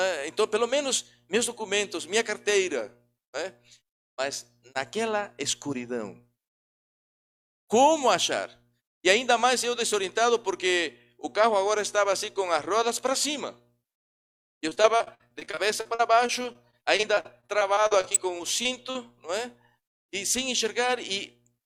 É? Então, pelo menos meus documentos, minha carteira. É? Mas naquela escuridão, como achar? E ainda mais eu desorientado porque o carro agora estava assim com as rodas para cima. Eu estava de cabeça para baixo, ainda travado aqui com o cinto, não é? E sem enxergar, e